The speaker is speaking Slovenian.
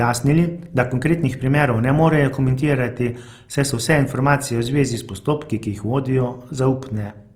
pojasnili, da konkretnih primerov ne morejo komentirati, saj so vse informacije v zvezi s postopki, ki jih vodijo, zaupne.